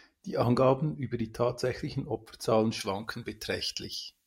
Die Angaben über die tatsächlichen Opferzahlen schwanken beträchtlich.